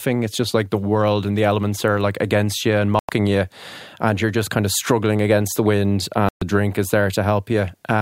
It's just like the world and the elements are like against you and mocking you. And you're just kind of struggling against the wind and the drink is there to help you. Um,